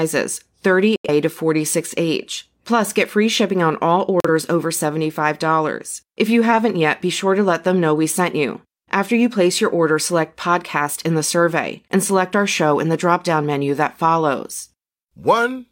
sizes, 30A to 46H. Plus, get free shipping on all orders over $75. If you haven't yet, be sure to let them know we sent you. After you place your order, select podcast in the survey and select our show in the drop down menu that follows. One,